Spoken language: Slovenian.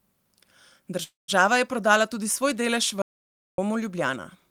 Država je prodala tudi svoj delež Aerodromu Ljubljana.